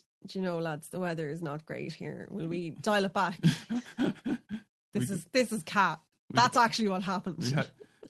do you know, lads, the weather is not great here. Will we dial it back? this we is this is cat. That's actually what happened. Head,